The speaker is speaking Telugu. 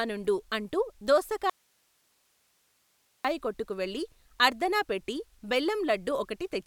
నుండు అంటూ దోసకాయల మిఠాయికొట్టుకు వెళ్ళి అర్ధణా పెట్టి బెల్లం లడ్డు ఒకటి